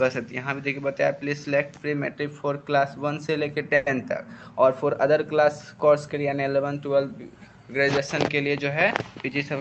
बस यहाँ भी देखिए बताया please select pre matric for class one से लेकर टेंथ तक और फॉर अदर क्लास कोर्स के लिए यानी एलेवन ट्वेल्व ग्रेजुएसन के लिए जो है पीजी सब